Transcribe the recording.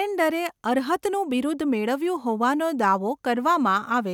મેનેન્ડરે અર્હતનું બિરુદ મેળવ્યું હોવાનો દાવો કરવામાં આવે